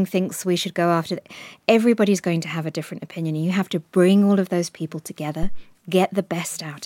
thinks we should go after. Everybody's going to have a different opinion. you have to bring all of those people together, get the best out